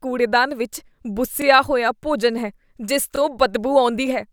ਕੂੜੇਦਾਨ ਵਿੱਚ ਬੁਸਿਆ ਹੋਇਆ ਭੋਜਨ ਹੈ ਜਿਸ ਤੋਂ ਬਦਬੂ ਆਉਂਦੀ ਹੈ।